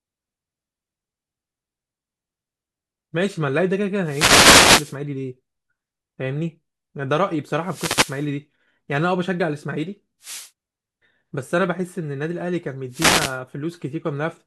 ماشي ما اللعيب ده كده كان هيمشي ولا هيقعد في الاسماعيلي ليه فاهمني يعني ده رايي بصراحه في قصه الاسماعيلي دي يعني انا اه بشجع الاسماعيلي بس انا بحس ان النادي الاهلي كان مدينا فلوس كتير كنا بنعرف